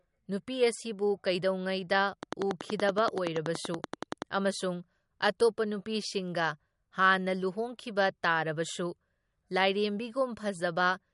ꯅꯨꯄꯤ ꯑꯁꯤꯕꯨ ꯀꯩꯗꯧꯉꯩꯗ ꯎꯈꯤꯗꯕ ꯑꯣꯏꯔꯕꯁꯨ ꯑꯃꯁꯨꯡ ꯑꯇꯣꯞꯄ ꯅꯨꯄꯤꯁꯤꯡꯒ ꯍꯥꯟꯅ ꯂꯨꯍꯣꯡꯈꯤꯕ ꯇꯔꯥꯕꯁꯨ ꯂꯥꯏꯔꯦꯝꯕꯤꯒꯨꯝ ꯐꯖꯕ